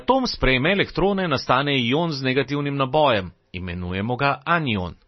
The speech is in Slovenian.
atom sprejme elektrone, nastane ion z negativnim nabojem, imenujemo ga anion.